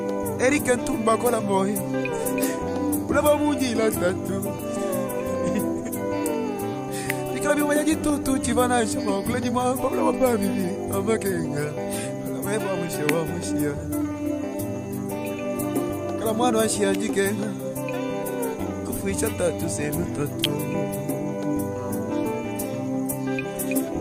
erike ntumba kola moyo bula bamunyila tatu kila vimoja jitutu chivanacho makuleni mwamba ula mabamili amakenga alamaibu amushia wamushia kala mwana washia jikenga kufuisha tatu senu tatu